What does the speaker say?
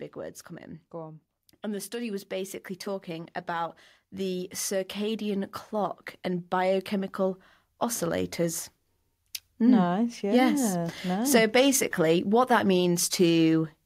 big words come in. Go on. And the study was basically talking about the circadian clock and biochemical oscillators. Mm. Nice, yeah. Yes. Nice. So basically, what that means to